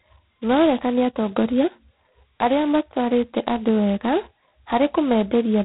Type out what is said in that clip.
nĩ maroneka nĩ atongoria arĩa matwarĩte andũ wega harĩ kũmenderia